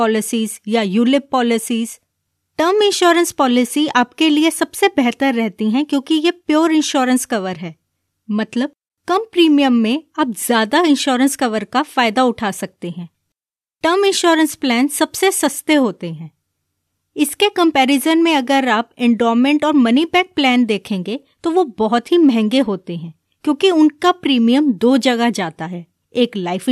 policies या ULIP policies term insurance policy आपके लिए सबसे बेहतर रहती हैं क्योंकि ये प्योर इंश्योरेंस कवर है मतलब कम प्रीमियम में आप ज़्यादा इंश्योरेंस कवर का फ़ायदा उठा सकते हैं टर्म इंश्योरेंस प्लान सबसे सस्ते होते हैं इसके कंपैरिजन में अगर आप एंडोमेंट और मनी बैक प्लान देखेंगे तो वो बहुत ही महंगे होते हैं क्योंकि उनका प्रीमियम दो जगह जाता है एक लाइफ